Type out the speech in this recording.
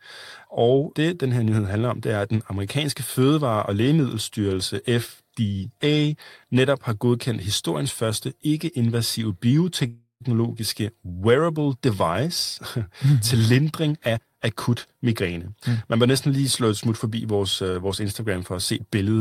Og det, den her nyhed handler om, det er, at den amerikanske fødevare- og lægemiddelstyrelse, FDA netop har godkendt historiens første ikke-invasive bioteknologiske wearable device til lindring af akut migræne. Mm. Man bør næsten lige slå et smut forbi vores, øh, vores Instagram for at se billedet